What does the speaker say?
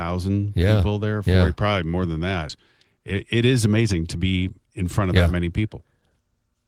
yeah. people there, 40, yeah. probably more than that. it, it is amazing to be in front of yeah. that many people.